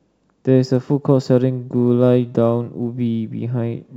there is a food court selling Gulai Daun Ubi behind